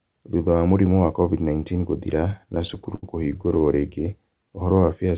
Thutha wa mũrimũ wa COVID-19 gũthira na cukuru kũhingũrwo rĩngĩ, ũhoro wa